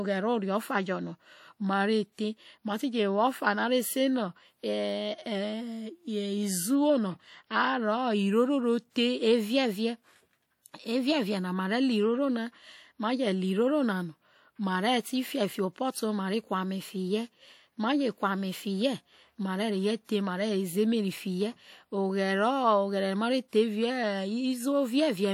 ofa jo no ma re the ma ti je wo ofa o̱ a re se no̱ izo no a reho iroro the koyeho eve̱ve̱ oye no ma re lo irro na ma na ma re lo̱ irro na ma je lo iroro na no ma leti fa fiho opo̱ to ma le ku ame fiho ma re reho the ma ve weze emeri fihe oghere noma re tho eveve